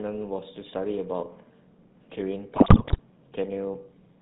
was to study about Jernnine Pang Janil